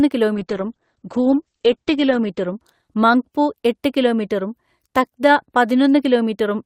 കിലോമീറ്ററും, ഘൂം എട്ട് കിലോമീറ്ററും, മംഗ്പു എട്ട് കിലോമീറ്ററും, തക്ദ പതിനൊന്ന് കിലോമീറ്ററും